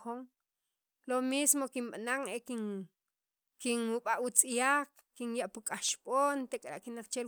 lo mismo kinb'anan kinmub'a' wutz'yaq kinya' pi k'aj xib'on